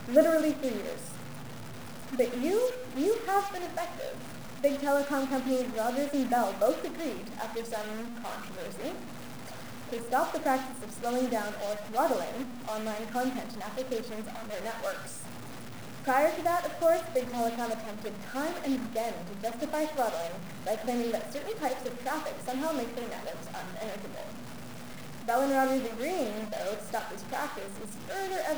literally for years but you, you have been effective. Big telecom companies Rogers and Bell both agreed, after some controversy, to stop the practice of slowing down or throttling online content and applications on their networks. Prior to that, of course, Big Telecom attempted time and again to justify throttling by claiming that certain types of traffic somehow make their networks unmanageable. Bell and Rogers agreeing, though, to stop this practice is further